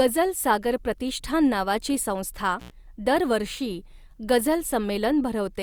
गजल सागर प्रतिष्ठान नावाची संस्था दरवर्षी गझल संमेलन भरवते.